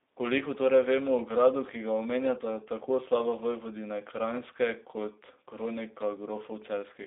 Koliko torej vemo o gradu, ki ga omenjata tako Slava Vojvodine kranjske kot Kronika grofov Celjskih?